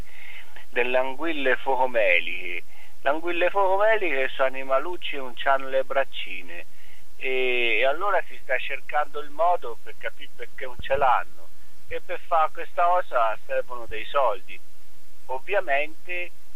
delle anguille focomeliche. Le anguille focomeliche sono i e non hanno le braccine. E, e allora si sta cercando il modo per capire perché non ce l'hanno che per fare questa cosa servono dei soldi. Ovviamente